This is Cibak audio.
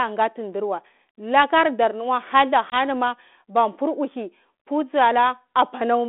lakar dar mura halv harima, apunaw,